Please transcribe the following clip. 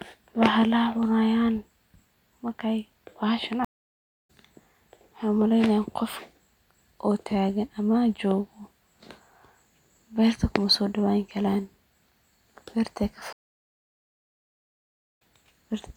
bahallaha cunayaan markey bahashan waxey u maleynayaan qof oo taagan ama joogo ,beerta kuma soo dhawaan karaan beerta ay ka Birtan